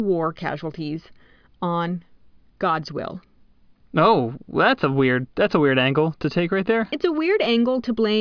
War casualties on God's will. Oh, that's a weird that's a weird angle to take right there. It's a weird angle to blame